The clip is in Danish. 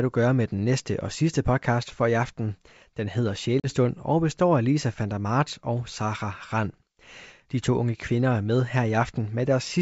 du gøre med den næste og sidste podcast for i aften. Den hedder Sjælestund og består af Lisa van der Mart og Sara Rand. De to unge kvinder er med her i aften med deres sidste